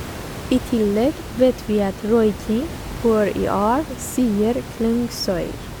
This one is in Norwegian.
I tillegg vet vi at røyking går i arv, sier Klungsøyr.